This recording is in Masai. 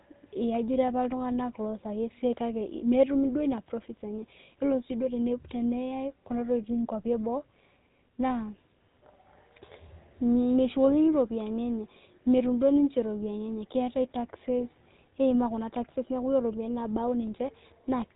iajira apa ltunganak oasita inasiai kake metum profit enye yiolo wi tenyae kuna tokitin nkwapi eboo metum ninche ropiyiani enye yiolo ropiyani nabaki ninche na